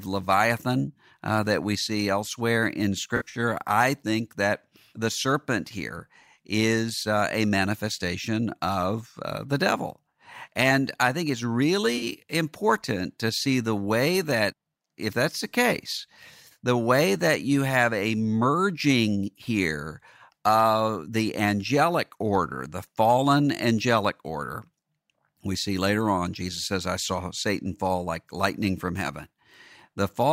Leviathan uh, that we see elsewhere in Scripture. I think that the serpent here is uh, a manifestation of uh, the devil. And I think it's really important to see the way that, if that's the case, the way that you have a merging here of the angelic order, the fallen angelic order. We see later on, Jesus says, I saw Satan fall like lightning from heaven. The fallen